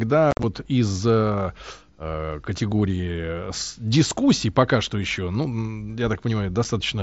когда вот из э, э, категории э, дискуссий пока что еще, ну, я так понимаю, достаточно